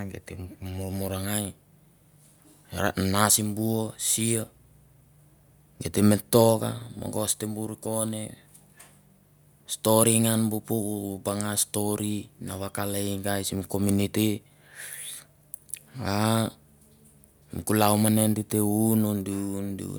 gei te momorangai. nasi bua sia geit te me toka. mogos te bur i kone. stori ngan bu ppuk banga stori na vakale gai sim komuniti a mi kulau mane di te un di un di un